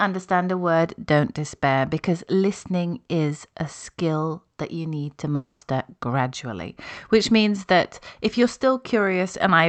understand a word, don't despair because listening is a skill that you need to master gradually, which means that if you're still curious, and I